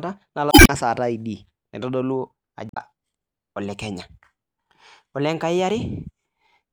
arashu ing'asa aata I.D naitodolu aajo ole Kenya. Oore